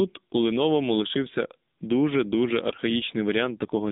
тут у Линовому лишився дуже-дуже архаїчний варіант такого